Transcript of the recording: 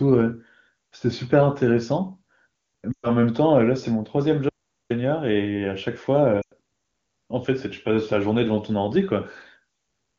euh, c'était super intéressant. Mais même temps, euh, là, c'est mon troisième job ingénieur, et à chaque fois, euh, en fait, c'est que je passe la journée devant ton ordi, quoi.